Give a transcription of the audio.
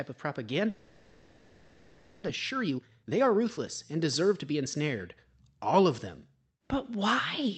of propaganda, assure you they are ruthless and deserve to be ensnared. All of them. But why?